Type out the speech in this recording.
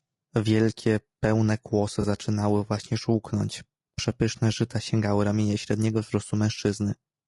"Wielkie, pełne kłosy zaczynały właśnie żółknąć, przepyszne żyta sięgały ramienia średniego wzrostu mężczyzny."